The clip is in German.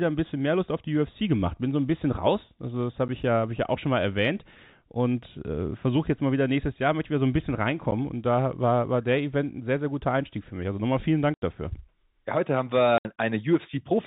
wieder ein bisschen mehr Lust auf die UFC gemacht. Bin so ein bisschen raus, also das habe ich, ja, hab ich ja auch schon mal erwähnt und äh, versuche jetzt mal wieder nächstes Jahr, möchte wieder so ein bisschen reinkommen und da war, war der Event ein sehr, sehr guter Einstieg für mich. Also nochmal vielen Dank dafür. Ja, heute haben wir eine UFC-Profikämpferin